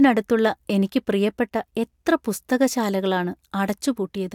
നഗരത്തിനടുത്തുള്ള എനിക്ക് പ്രിയപ്പെട്ട എത്ര പുസ്തകശാലകളാണ് അടച്ച് പൂട്ടിയത്.